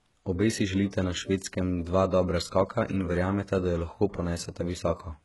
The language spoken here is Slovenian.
Obe si želita na Švedskem dva dobra skoka in verjameta, da ju lahko poneseta visoko.